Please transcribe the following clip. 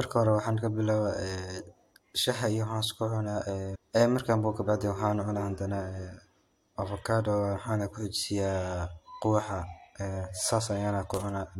marka hore waxan kabilawa ee shaha iyo waxan isku cuna ee markan boge kabacdi waxan cuna hadana afakadoga waxana kuxijisiya qubaha sas ayana kucunaa